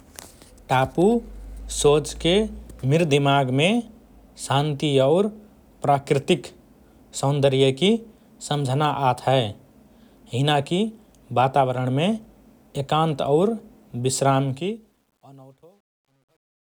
टापु सोचके मिर दिमागमे शान्ति और प्राकृतिक सौन्दर्यकि सम्झना आत हए । हिनाकि वातावरणमे एकान्त और विश्रामकि अनौठो अनुभव मिलत